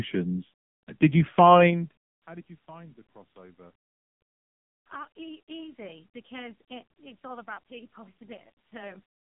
solutions. Did you find how did you find the crossover? Uh, e- easy because it, it's all about people, isn't it? So,